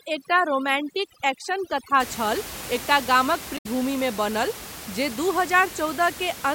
एकटा romantic action कथा छल, एकटा गामक पृष्ठभूमिमे बनल, जे दू हजार चौदह के